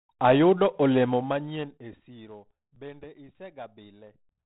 ayudo olemo manyien e siro. bende isegabile?